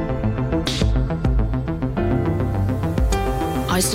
Iceland's